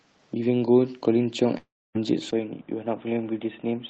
Vivien Goh Colin Cheong Kanwaljit Soin YOU Are not familiar with These Names